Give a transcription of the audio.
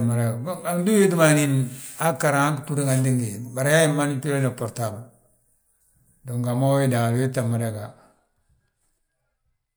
mada gaa. Ndu uwéeti mo anín, aa ggaraŋ, aa ttúur ganti ngi wil, bari hee manibilena bbortabulu. Dong a mo we daal wii tta mada ga.